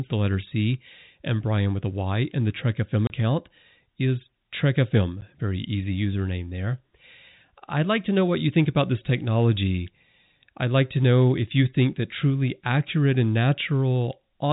the letter C, and Brian with a Y, and the Trek FM account is TrekFM, very easy username there. I'd like to know what you think about this technology. I'd like to know if you think that truly accurate and natural on